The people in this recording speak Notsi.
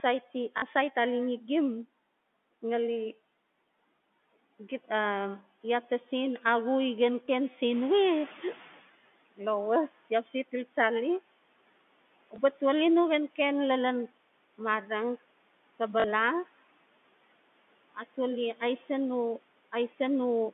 asaiti - asait alengi gim ngali gita iaa ta sen axui xenken sen we? Lawas iaa ba se til tsali, uba tuoli no xenken lan marang kapala atuoli aisu no - aisa no